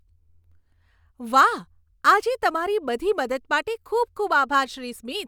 વાહ, આજે તમારી બધી મદદ માટે ખૂબ ખૂબ આભાર, શ્રી સ્મિથ.